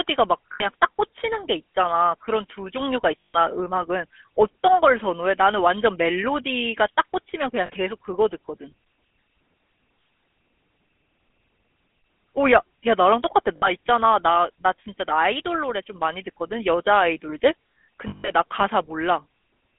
막 그냥 딱 꽂히는 게 있잖아. 그런 두 종류가 있잖아, 음악은. 어떤 걸 선호해? 나는 완전 멜로디가 딱 꽂히면 그냥 계속 그거 듣거든. 오, 야, 야, 나랑 똑같아. 나 있잖아. 나, 나 진짜 나 아이돌 노래 좀 많이 듣거든. 여자 아이돌들. 근데 나 가사 몰라.